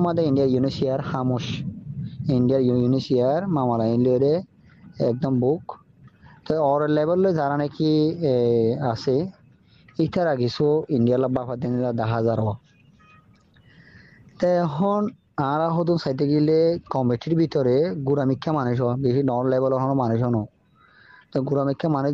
মাদে ইন্ডিয়ার ইউনিশিয়ার হামুশ ইন্ডিয়ার ইউনিশিয়ার মামলা ইন্ডিয়ারে একদম বুক তো অর লেভেলে যারা নাকি আছে ইটারা ইন্ডিয়া লাভ বাফা দিনলা দেখা যার তে এখন আর হতো চাইতে গেলে কমিটির ভিতরে গুড়ামিক্ষা মানুষ বেশি নর লেভেল হন মানুষ হন তো গুড়ামিক্ষা মানুষ